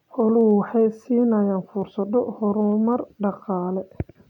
Xooluhu waxay siinayaan fursado horumar dhaqaale.